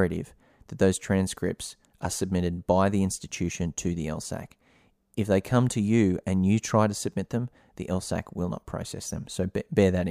that those transcripts are submitted by the institution to the LSAC if they come to you and you try to submit them, the LSAC will not process them. So bear that